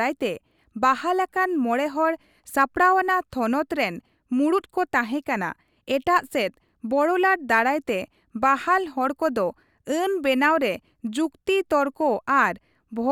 ᱫᱟᱨᱟᱭᱛᱮ ᱵᱟᱦᱟᱞ ᱟᱠᱟᱱ ᱢᱚᱬᱮ ᱦᱚᱲ ᱥᱟᱯᱲᱟᱣᱱᱟ ᱛᱷᱚᱱᱚᱛ ᱨᱮᱱ ᱢᱩᱲᱩᱫ ᱠᱚ ᱛᱟᱦᱮᱸᱠᱟᱱᱟ, ᱮᱴᱟᱜ ᱥᱮᱫ ᱵᱚᱲᱚᱞᱟᱴ ᱫᱟᱨᱟᱭᱛᱮ ᱵᱟᱦᱟᱞ ᱦᱚᱲ ᱠᱚᱫᱚ ᱟᱹᱱ ᱵᱮᱱᱟᱣ ᱨᱮ ᱡᱩᱠᱛᱤᱼᱛᱚᱨᱠᱚ ᱟᱨ